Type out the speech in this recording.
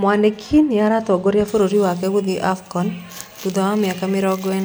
Mwaniki nĩ aratongoria bũrũri wake gũthie Afcon thutha wa mĩaka mĩrongo